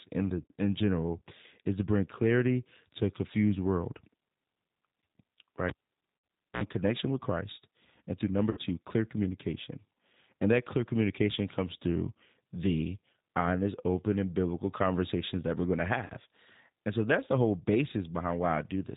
in the in general is to bring clarity to a confused world. Right? connection with Christ and through number 2 clear communication. And that clear communication comes through the honest, open, and biblical conversations that we're going to have. And so that's the whole basis behind why I do this